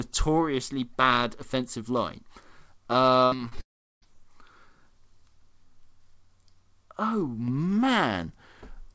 notoriously bad offensive line. Um, oh man.